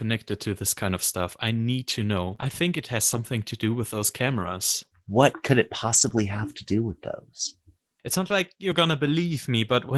connected to this kind of stuff, I need to know. I think it has something to do with those cameras. What could it possibly have to do with those? it's not like you're gonna believe me, but when